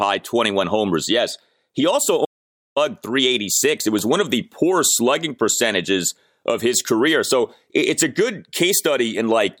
high 21 homers. Yes. He also slugged 386. It was one of the poor slugging percentages of his career. So it's a good case study in like